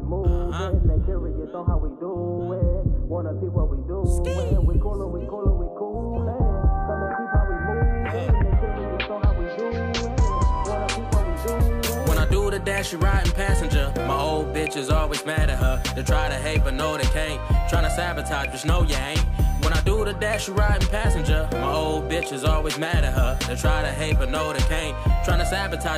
movin'. They uh-huh. curious on how we do it. Wanna see what we do. We coolin', we coolin', we coolin'. Come and peep how we They curious on how we do it. Wanna see what we do. When I do the dash, you riding passenger. My old bitch is always mad at her. They try to hate, but no, they can't. Tryna sabotage, just know you ain't. When I do the dash, you riding passenger. My old bitch is always mad at her. They try to hate, but no, they can't. Tryna sabotage,